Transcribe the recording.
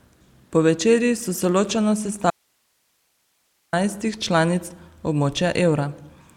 Po večerji so se ločeno sestali sedemnajstih članic območja evra.